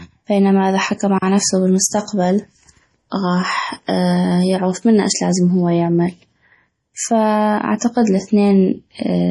بينما اذا حكا مع نفسو بالمستقبل غاح يعغف منا هو اش لازم هو يعمل فاعتقد الاثنين